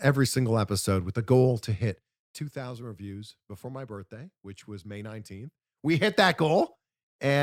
every single episode with the goal to hit 2,000 reviews before my birthday, which was May 19th. We hit that goal, and